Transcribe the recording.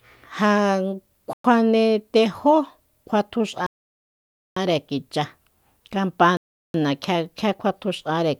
ja kjuane tejo kjuatjux'are kicha kampana kjia kjua tjux'are